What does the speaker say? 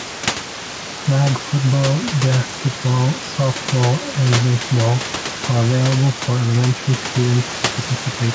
Flag football, basketball, softball, and baseball are available for elementary students to participate